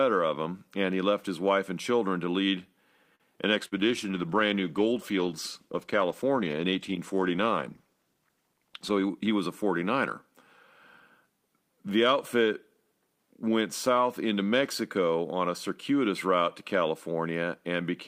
better of him, and he left his wife and children to lead an expedition to the brand new goldfields of California in 1849. So he, he was a 49er. The outfit went south into Mexico on a circuitous route to California and became